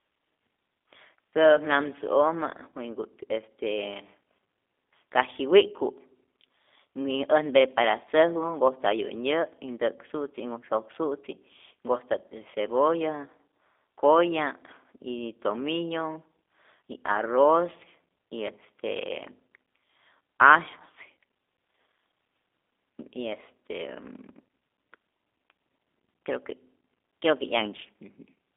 Tä'äk namtzu'ojmä wi'nku't este kasyi wi'ku' y äjt preparatzäjku nkojtayu't nyä', ntä'ksu't, sosu'tzi', nkojta't äj cebolla, koya' y tomillo y arroz y est ajy y este creo que creo que 'yanhtyi.